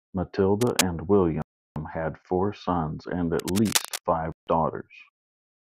Matilda and William had four sons and at least five daughters.